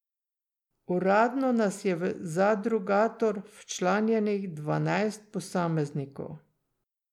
Uradno nas je v Zadrugator včlanjenih dvanajst posameznikov.